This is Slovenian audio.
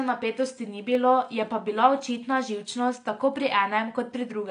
napetosti ni bilo, je pa bila očitna živčnost tako pri enem kot pri